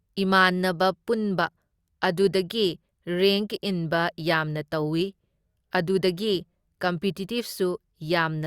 ꯏꯃꯥꯟꯅꯕ ꯄꯨꯟꯕ ꯑꯗꯨꯗꯒꯤ ꯔꯦꯡꯛ ꯏꯟꯕ ꯌꯥꯝꯅ ꯇꯧꯢ, ꯑꯗꯨꯗꯒꯤ ꯀꯝꯄꯤꯇꯤꯇꯤꯞꯁꯨ ꯌꯥꯝꯅ